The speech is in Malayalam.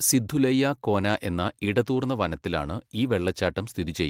സിദ്ദുലയ്യ കോന എന്ന ഇടതൂർന്ന വനത്തിലാണ് ഈ വെള്ളച്ചാട്ടം സ്ഥിതി